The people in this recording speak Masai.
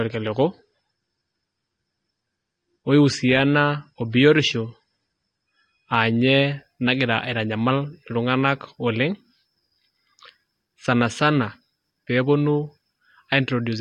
irkiliku oipirta biotisho aa ninye nagira aitanyamal iltunganak oleng sanisana pee eponu aintroduce